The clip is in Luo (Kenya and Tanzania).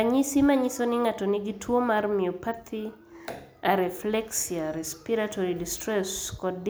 Ranyisi manyiso ni ng'ato nigi tuwo mar myopathy, areflexia, respiratory distress kod